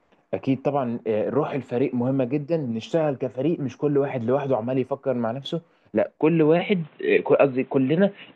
اكيد طبعا آه، روح الفريق مهمه جدا نشتغل كفريق مش كل واحد لوحده عمال يفكر مع نفسه لا كل واحد آه، ك- قصدي كلنا